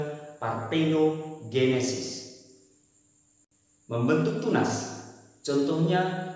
partenogenesis. Membentuk tunas, contohnya